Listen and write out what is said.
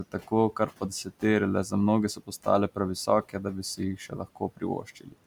tako kar podeseterile, za mnoge so postale previsoke, da bi si jih še lahko privoščili.